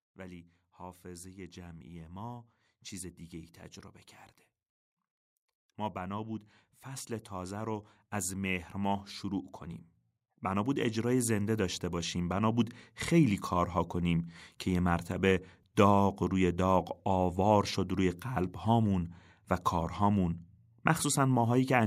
ولی حافظه جمعی ما چیز دیگه ای تجربه کرده ما بنا بود فصل تازه رو از مهر ماه شروع کنیم بنا بود اجرای زنده داشته باشیم بنا بود خیلی کارها کنیم که یه مرتبه داغ روی داغ آوار شد روی قلب هامون و کارهامون مخصوصا ماهایی که